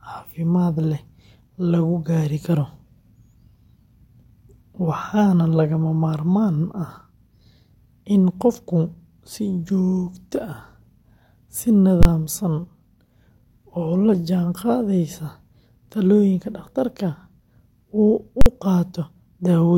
caafimaad leh lagu gaari karo, waxaana lagama maarmaan ah in qofku si joogto ah, si nidaamsan, oo la jaanqaadaysa talooyinka dhakhtarka uu u qaato